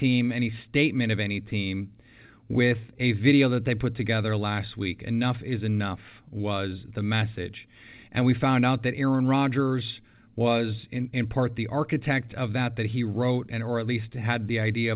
team, any statement of any team with a video that they put together last week. Enough is enough was the message. And we found out that Aaron Rodgers was in, in part the architect of that that he wrote and or at least had the idea